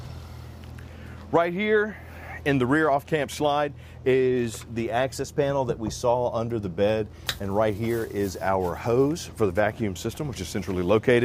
Right here, in the rear off-camp slide is the access panel that we saw under the bed. And right here is our hose for the vacuum system, which is centrally located.